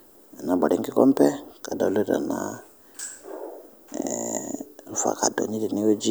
nabore enkikombe, kadolita naa ovacado etii eneweji,